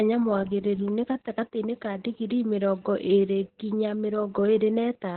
mwagĩrĩru nĩ gatagatĩinĩ ka digrii mĩrongo ĩli nginya mĩrongo ĩli na ithano